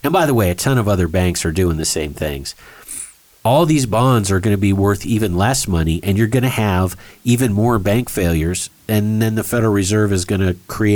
and by the way, a ton of other banks are doing the same things. All these bonds are going to be worth even less money, and you're going to have even more bank failures. And then the Federal Reserve is going to create